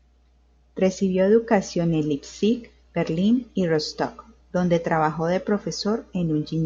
Recibió educación en Leipzig, Berlín y Rostock, donde trabajó de profesor en un